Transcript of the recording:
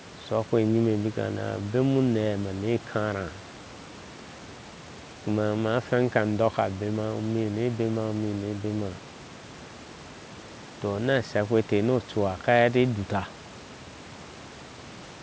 shokpe jime mana bemo oneh mana nka-nra kuma mahwenka ndok ke ebema imi ne bema umi ne ebema toh na shkpe teh ni ocuha aka heti eduta